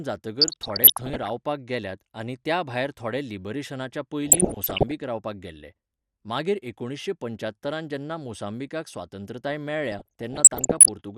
जातकर थोडे थंय रावपाक गेल्यात आनी त्या भायर थोडे लिबरेशनाच्या पयलीं मोसांबीक रावपाक गेल्ले. मागीर एकुणशे पंचात्तरांत जेन्ना मोसांबीकाक स्वातंत्रताय मेळ्ळ्या तेन्ना तांकां पुर्तुगालाक